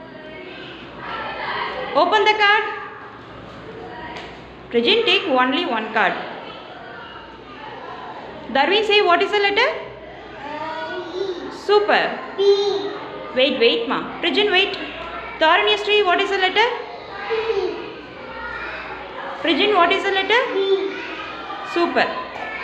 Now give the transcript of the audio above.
Open the card. Regine take only one card. Darwin say what is the letter? Super. P. Wait, wait, ma. Regine, wait. Tarun yesterday, what is the letter? P. Regine, what is the letter? P. Super.